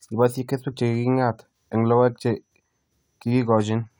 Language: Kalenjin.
Iboisyee kesweek che ki king'at eng' logoek che ki kigoochin.